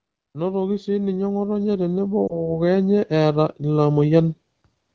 enotoki sii ninye ng'otonye tenebo kokoo enye eeta ina moyian.